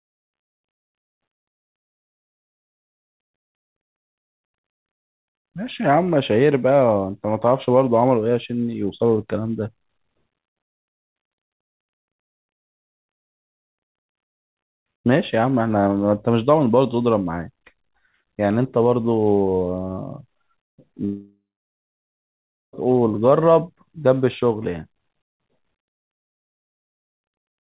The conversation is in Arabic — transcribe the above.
ماشي يا عم شهير بقى انت ما تعرفش برضو عملوا ايه عشان يوصلوا للكلام ده ماشي يا عم احنا ما انت مش ضامن برضو تضرب معاه يعني انت برضو آه، مش بتقول جرب جنب الشغل يعني